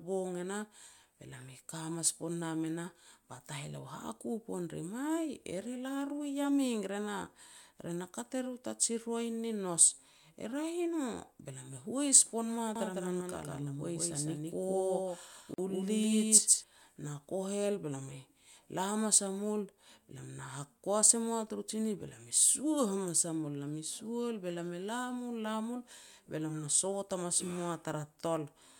bong enah, be lam e ka hamas pon nam e nah, ba taheleo haku pon rim, "Aih, e ri la ru Yameng, re na-re na kaj eru ta ji roi ni nous", "e raeh i no." Be lam e hois pon moa tar man ka, lam mu hois a niko, u lij na kohel, be lam e la hamas a mul, be lam na hakoas e moa taru tsinih, be lam e sua hamas a mul. Lam i sual me lam e la mul, la mul be lam na sot hamas moa tara tol.